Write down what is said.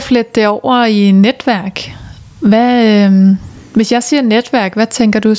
flette det over i netværk, hvad, øh, hvis jeg siger netværk, hvad tænker du